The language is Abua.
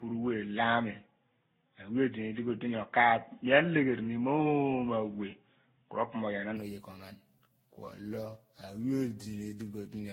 opuru we ilo ami awe odini di kutue ini okaaph mi alogheeri ni mo oomiu awe ku ropoghaan ghan oye ko rulin kuolo ane odini di ko tue ni